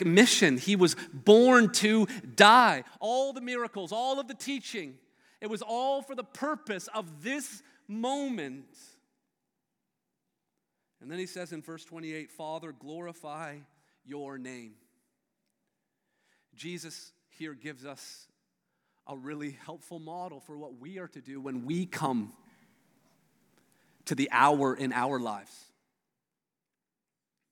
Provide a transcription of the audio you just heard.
mission. He was born to die. All the miracles, all of the teaching, it was all for the purpose of this moment. And then he says in verse 28 Father, glorify your name. Jesus here gives us a really helpful model for what we are to do when we come to the hour in our lives.